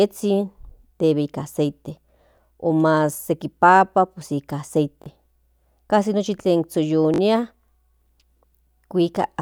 yeyezhin debe aceite mas seki papas nikan aceite casi nochi den zhoyonia kuika